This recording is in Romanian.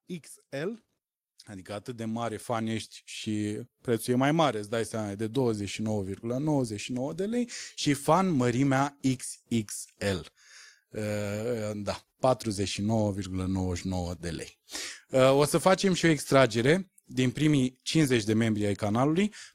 XL, Adică atât de mare fan ești și prețul e mai mare, îți dai seama, e de 29,99 de lei și fan mărimea XXL. Uh, da, 49,99 de lei. Uh, o să facem și o extragere din primii 50 de membri ai canalului,